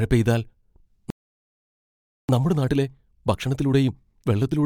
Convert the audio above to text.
പെയ്താൽ നമ്മുടെ നാട്ടിലെ ഭക്ഷണത്തിലൂടെയും വെള്ളത്തിലൂടെയും